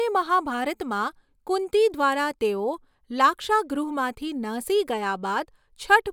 મહાભારતમાં કુંતી દ્વારા તેઓ લાક્ષાગૃહમાંથી નાસી ગયા બાદ છઠ